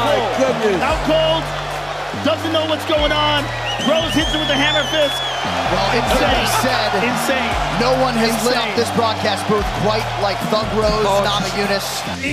my goodness. Out called doesn't know what's going on. Rose hits him with a hammer fist. Well, it's insane. said, insane. No one has insane. lit up this broadcast booth quite like Thug Rose, oh. Namajunas.